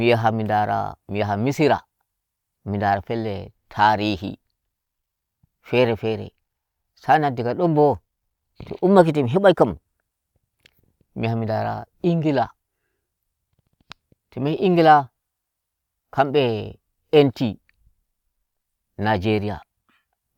yaha mi dara mi yaha misira mi yaha mi dara fellere tarihi fere fere. Sa'an nan daga ɗon bo to mi ummake to mi heɓai kam mi yaha mi dara England, to mi yahi England hanɓe enti Nigeria